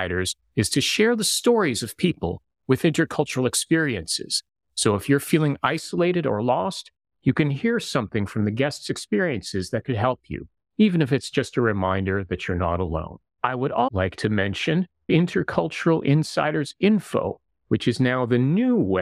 Insiders is to share the stories of people with intercultural experiences so if you're feeling isolated or lost, you can hear something from the guest's experiences that could help you, even if it's just a reminder that you're not alone. I would also like to mention Intercultural Insiders Info, which is now the new